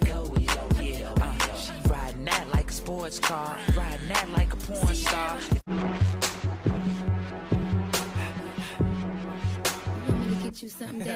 go, we go, yeah. Uh, she riding that like a sports car, riding that like a porn star. Want me to get you something,